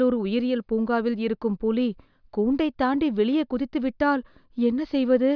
உயிரியல் பூங்காவில் இருக்கும் புலி கூண்டைத் தாண்டி வெளியே குதித்துவிட்டால் என்ன செய்வது